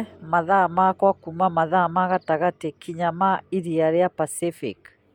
mahinda makwa kuuma mathaa ma gatagati nginya ma iria ria Pacific